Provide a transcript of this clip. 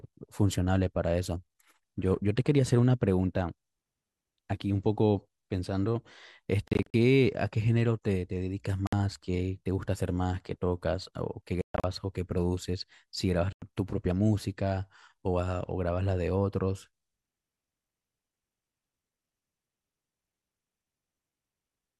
funcionable para eso. Yo, yo te quería hacer una pregunta aquí un poco pensando, este, ¿qué, a qué género te, te dedicas más? ¿Qué te gusta hacer más? ¿Qué tocas? ¿O qué grabas? ¿O qué produces? Si grabas tu propia música o, a- o grabas la de otros.